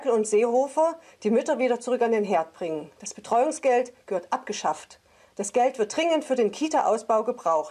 und Seehofer die Mütter wieder zurück an den Herd bringen. Das Betreuungsgeld gehört abgeschafft. Das Geld wird dringend für den Kita-Ausbau gebraucht.